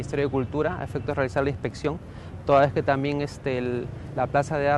Ministerio de Cultura a efectos de realizar la inspección, toda vez que también este, la Plaza de